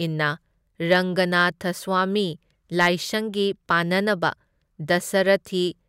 ꯏꯟꯅ ꯔꯪꯒꯅꯊꯁ꯭ꯋꯃꯤ ꯂꯥꯏꯁꯪꯒꯤ ꯄꯥꯟꯅꯅꯕ ꯗꯁꯔꯊꯤ